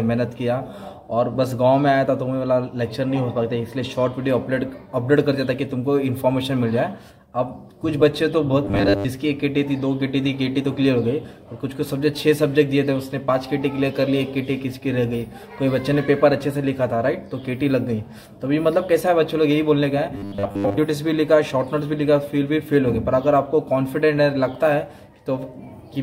मेहनत किया और बस गांव में आया था तो मैं वाला लेक्चर नहीं हो पाता इसलिए शॉर्ट वीडियो अपलोड अपलोड कर जाता कि तुमको इन्फॉर्मेशन मिल जाए अब कुछ बच्चे तो बहुत मेहनत जिसकी एक केटी थी दो केटी थी केटी तो क्लियर हो गई और कुछ कुछ सब्जेक्ट छः सब्जेक्ट दिए थे उसने पाँच केटी क्लियर कर ली एक केटी किसकी रह गई कोई बच्चे ने पेपर अच्छे से लिखा था राइट तो केटी लग गई तो ये मतलब कैसा है बच्चों लोग यही बोलने का है कि आपने ऑब्जेक्टिव भी लिखा शॉर्ट नोट्स भी लिखा फिर भी फेल हो गए पर अगर आपको कॉन्फिडेंट है लगता है तो कि